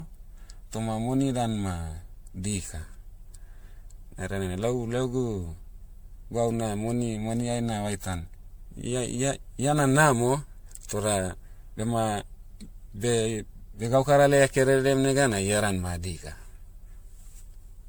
toma moni dan ma, dika. Nadana lau- laugu, gwau na moni- moniai na vaitan, ia- ia- iana namo, toda, bema- beh- begaukara laia kererem neganai ia dan ma dika.